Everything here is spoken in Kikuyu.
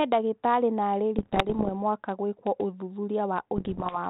ndagitari narĩĩ rita rĩmwe mwaka gwĩkwo ũthuthuria wa ũgima wa